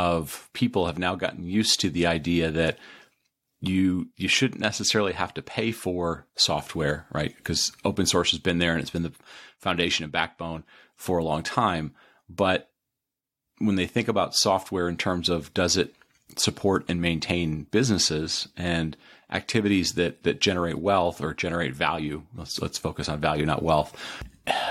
of people have now gotten used to the idea that you you shouldn't necessarily have to pay for software right because open source has been there and it's been the foundation and backbone for a long time but when they think about software in terms of does it support and maintain businesses and activities that that generate wealth or generate value let's let's focus on value not wealth